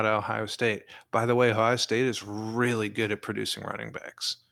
of Ohio State. By the way, Ohio State is really good at producing running backs.